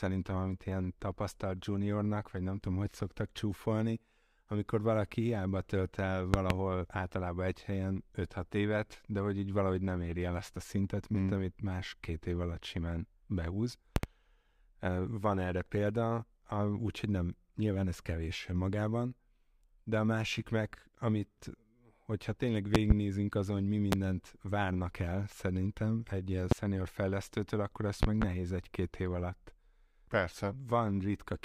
szerintem, amit ilyen tapasztalt juniornak, vagy nem tudom, hogy szoktak csúfolni, amikor valaki hiába tölt el valahol általában egy helyen 5-6 évet, de hogy így valahogy nem éri el azt a szintet, mint mm. amit más két év alatt simán behúz. Van erre példa, úgyhogy nem, nyilván ez kevés magában, de a másik meg, amit hogyha tényleg végignézünk azon, hogy mi mindent várnak el szerintem egy ilyen senior fejlesztőtől, akkor ezt meg nehéz egy-két év alatt. Persze. Van ritka